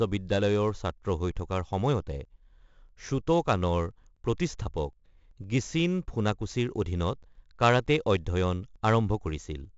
বিশ্ববিদ্যালয়ৰ ছাত্ৰ হৈ থকাৰ সময়তে শ্বোটোকানৰ প্ৰতিষ্ঠাপক গিচিন ফুনাকোছিৰ অধীনত কাৰাটে অধ্যয়ন আৰম্ভ কৰিছিল ।